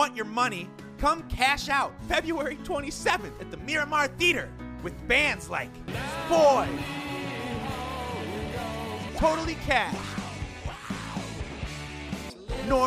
want your money, come cash out February 27th at the Miramar Theater with bands like Spoy, Totally Cash, North